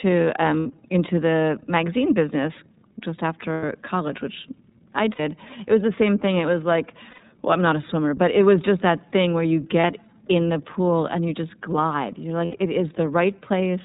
to um, into the magazine business just after college, which I did. It was the same thing. It was like, well, I'm not a swimmer, but it was just that thing where you get in the pool and you just glide. You're like, it is the right place.